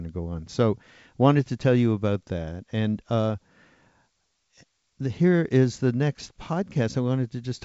to go on. So wanted to tell you about that. And uh, the, here is the next podcast I wanted to just